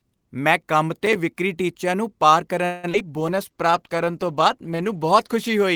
ਮੈਂ ਕੰਮ 'ਤੇ ਵਿਕਰੀ ਟੀਚਿਆਂ ਨੂੰ ਪਾਰ ਕਰਨ ਲਈ ਬੋਨਸ ਪ੍ਰਾਪਤ ਕਰਨ ਤੋਂ ਬਾਅਦ ਮੈਨੂੰ ਬਹੁਤ ਖੁਸ਼ੀ ਹੋਈ।